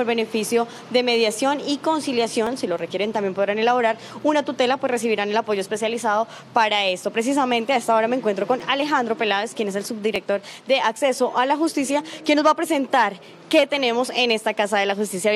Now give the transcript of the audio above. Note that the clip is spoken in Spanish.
el beneficio de mediación y conciliación. Si lo requieren, también podrán elaborar una tutela, pues recibirán el apoyo especializado para esto. Precisamente a esta hora me encuentro con Alejandro Peláez, quien es el subdirector de Acceso a la Justicia, quien nos va a presentar que tenemos en esta Casa de la Justicia.